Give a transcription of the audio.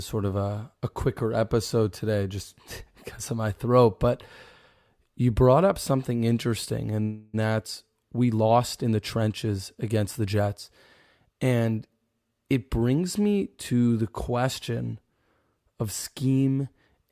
is sort of a, a quicker episode today just because of my throat. But you brought up something interesting, and that's we lost in the trenches against the Jets. And it brings me to the question of scheme